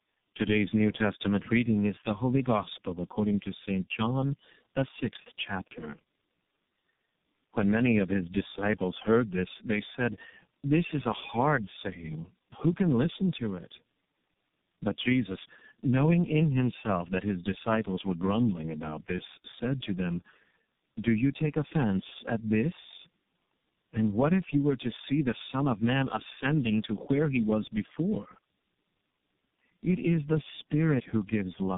Today's New Testament reading is the Holy Gospel according to St. John, the sixth chapter. When many of his disciples heard this, they said, This is a hard saying. Who can listen to it? But Jesus, knowing in himself that his disciples were grumbling about this, said to them, Do you take offense at this? Then what if you were to see the Son of Man ascending to where he was before? It is the Spirit who gives